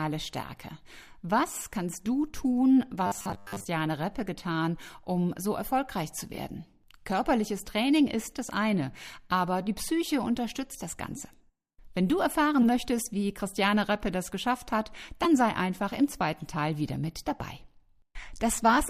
Stärke. Was kannst du tun? Was hat Christiane Reppe getan, um so erfolgreich zu werden? Körperliches Training ist das eine, aber die Psyche unterstützt das Ganze. Wenn du erfahren möchtest, wie Christiane Reppe das geschafft hat, dann sei einfach im zweiten Teil wieder mit dabei. Das war's